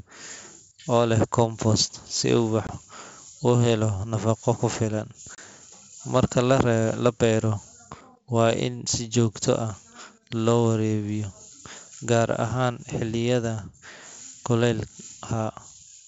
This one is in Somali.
oo leh compost u helo nafaqa ku filan, marka labero waa in si jogta ah lo warabiyo gaar ahan xiliyadha kulelka ah,